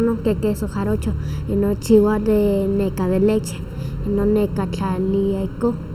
nonke queso jarocho, non kchiwa de de leche, inon kitlalia ihkon.